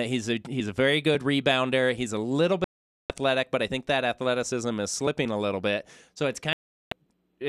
he's a he's a very good rebounder. He's a little bit athletic, but I think that athleticism is slipping a little bit. So it's kind